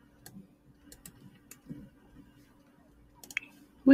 When